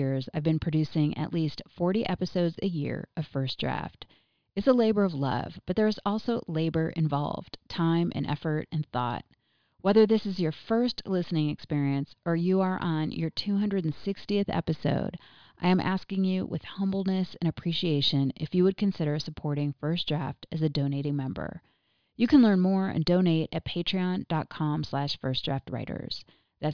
years, I've been producing at least 40 episodes a year of First Draft. It's a labor of love, but there is also labor involved time and effort and thought. Whether this is your first listening experience or you are on your 260th episode, I am asking you with humbleness and appreciation if you would consider supporting First Draft as a donating member. You can learn more and donate at patreon.com slash firstdraftwriters. That's